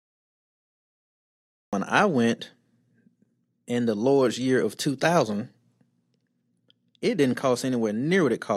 when I went in the Lord's year of 2000, it didn't cost anywhere near what it costs